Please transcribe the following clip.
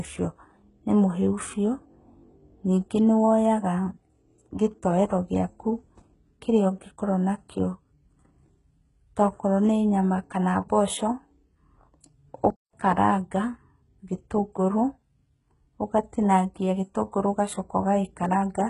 ũcio nĩ mũhĩu biũ. Ningĩ nĩwoyaga gĩtoero gĩaku kĩrĩa ũngĩkorwo nakĩo, akorwo nĩ nyama kana mboco. Ũgakaranga gĩtũngũrũ ũgatinangia gĩtũngũrũ ũgacoka ũgagĩkaranga,